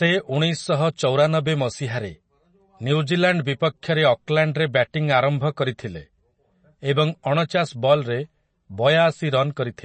ସେ ଉଣେଇଶଶହଚଉରାନବେ ମସିହାରେ ନ୍ୟୁଜିଲାଣ୍ଡ୍ ବିପକ୍ଷରେ ଅକ୍ଲାଣ୍ଡ୍‌ରେ ବ୍ୟାଟିଂ ଆରମ୍ଭ କରିଥିଲେ ଏବଂ ଅଣଚାଶ ବଲ୍‌ରେ ବୟାଶି ରନ୍ କରିଥିଲେ